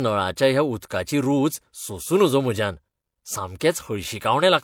नळाच्या ह्या उदकाची रूच सोंसूं नजो म्हज्यान, सामकेंच हळशिकावणें लागता